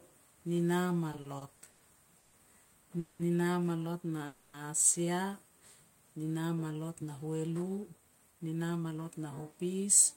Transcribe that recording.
nina malot. Nina malot na asia, nina malot na hualu, nina malot na hopis,